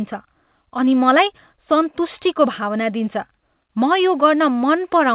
दिन्छ अनि मलाई सन्तुष्टिको भावना दिन्छ। म यो गर्न मन